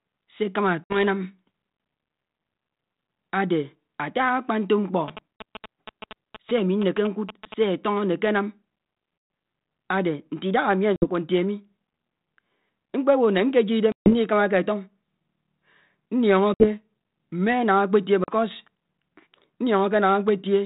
s'èkámá átóñ énam, ádè átá ákpá ntó mkpó se ámi mèkè nkùd sé átóñ ánèkè ánám ádè nte idághá ámi nsùkó ntié mi, mkpé bò nà nke jiè idem ndi kámákè átóñ ndióñóke mé nángá ákpà bè because ndióñóke nághá ákpètié